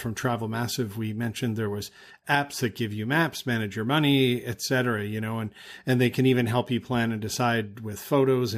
from Travel Massive, we mentioned there was apps that give you maps, manage your money, etc. You know, and and they can even help you plan and decide with photos